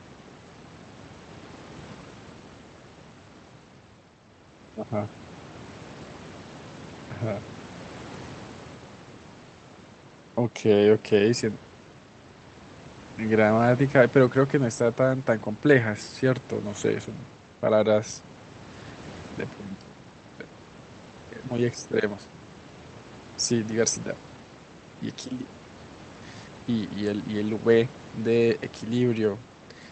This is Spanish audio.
Ajá, ajá. Ok, ok, sí, gramática, pero creo que no está tan, tan compleja, es ¿cierto? No sé, son palabras de pronto eh, muy extremos. Sí, diversidad y, equili- y, y el, y el V de equilibrio.